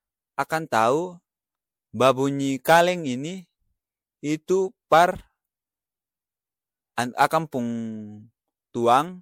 akang tau babunyi kaleng ini itu par ak akang pung tuang